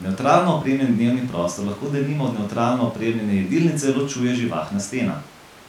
Nevtralno opremljen dnevni prostor lahko denimo od nevtralno opremljene jedilnice ločuje živahna stena.